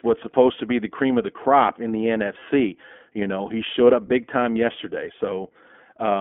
what's supposed to be the cream of the crop in the NFC. You know, he showed up big time yesterday. So,